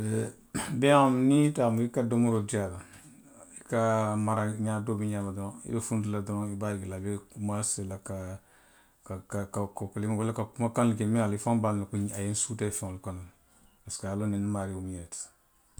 Eee beeyaŋolu niŋ i taamu i ka domoroo dii a la. maralaňaa doo ňaama doroŋ, i be a je la a be kumaasee la ka, ka, ka kokulee, walalla ka kumakaŋolu ke minnu ye a loŋ ko i faŋo be a loŋ na le ko ňiŋ a ye nsuutee feŋolu kono le parisiko a ye a loŋ nbe nmaario mu ňiŋ ne ti.